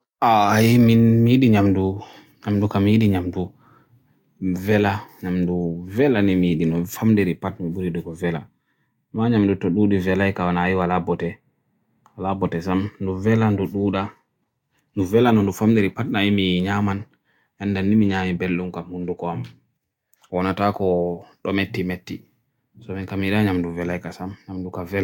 Ahi, miɗo yiɗi nyamugo laawol maɓɓe, waɗi sewtaare. Miɗo ndiyam no laawol e leemune, suufere, e dukkan ɗe ɗi waɗi gasi. Sewtaare waɗi miɗo jangata, ɓe wondi ka hoore. Amma ɗum wartii ne, miɗo gasa nyamugo kossam, supu, walla dotti ɗi ndiyam. Ko waɗi waɗi, e ɓuri miɗo waawi